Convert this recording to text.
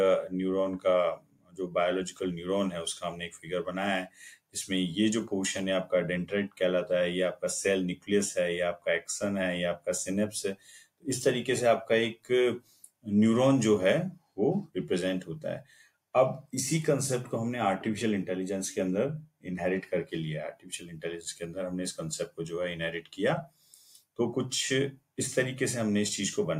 neuron uh, का जो biological neuron है उसका हमने एक फिगर बनाया है इसमें ये जो पोर्शन है आपका डेंट्रेट कहलाता है ये आपका सेल न्यूक्लियस है ये आपका एक्सन है ये आपका सिनेप्स है तो इस तरीके से आपका एक न्यूरॉन जो है वो रिप्रेजेंट होता है अब इसी कंसेप्ट को हमने आर्टिफिशियल इंटेलिजेंस के अंदर इनहेरिट करके लिया आर्टिफिशियल इंटेलिजेंस के अंदर हमने इस कंसेप्ट को जो है इनहेरिट किया तो कुछ इस तरीके से हमने इस चीज़ को